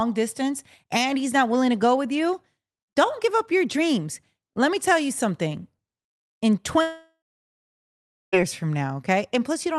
distance and he's not willing to go with you, don't give up your dreams. Let me tell you something in 20, years from now, okay? And plus, you don't